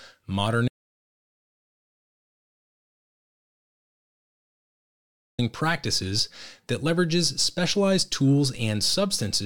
modernist building practices that leverages specialized tools and substances